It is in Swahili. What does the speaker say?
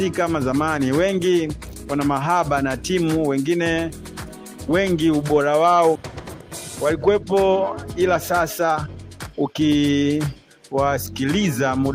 kama zamani, wengi wana mahaba na timu, wengine wengi ubora wao Walikuwepo ila sasa ukiwasikiliza muda